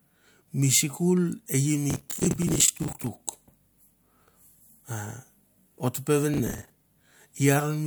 mi sikul e i mi kepinets tuktuk a ot ta peven ne i aron